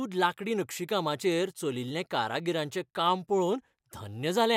लांकडी नक्षीकामाचेर चलिल्लें कारागिरांचें काम पळोवन धन्य जालें